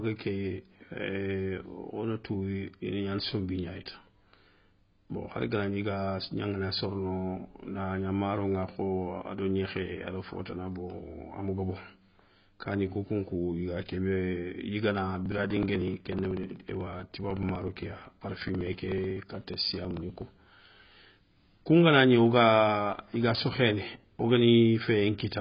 kéké ééé o na tou ina gnana sonbi gnayita, bon hara ganagni iga gnaŋana sorono na gna maroŋa kho ado gnékhé ado fo tana, bon ama gobo, kani kounkou kou i ga kébé yigana biradi nguéni kéni toubabou maro ké ya parfumé, ké kata siyame nikou. Koun ganagni o ga i ga sokhéné, wogani féyé nkita